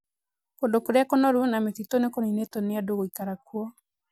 kũndu Kuria kũnoru na mĩtĩtu nĩ kuniinitwo nĩ andu gũikara kuo.